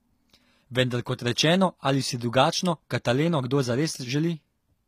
Vendar kot rečeno, ali si drugačno Kataleno kdo zares želi?